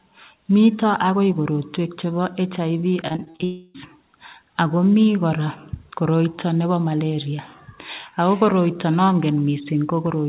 akomi akot nebo HIV and akomi koroita nebo malaria. Ako nangen mising kokoroita